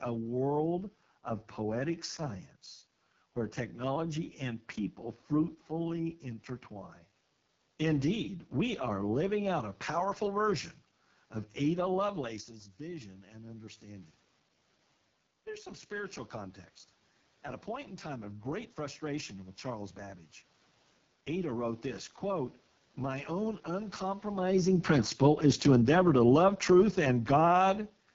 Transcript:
a world of poetic science where technology and people fruitfully intertwine. Indeed, we are living out a powerful version of Ada Lovelace's vision and understanding. Here's some spiritual context. At a point in time of great frustration with Charles Babbage, Ada wrote this quote, My own uncompromising principle is to endeavor to love truth and God